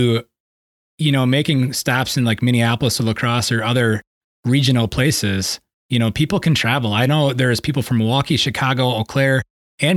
you know making stops in like minneapolis or La Crosse or other regional places you know people can travel i know there's people from milwaukee chicago eau claire and